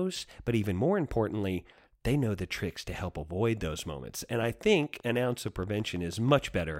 those, but even more importantly, they know the tricks to help avoid those moments. And I think an ounce of prevention is much better